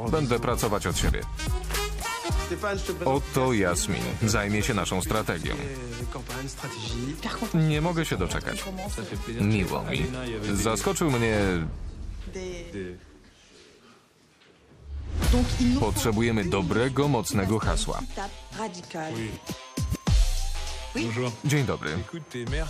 Będę pracować od siebie. Oto Jasmin zajmie się naszą strategią. Nie mogę się doczekać. Miło mi. Zaskoczył mnie... Potrzebujemy dobrego, mocnego hasła. Dzień dobry.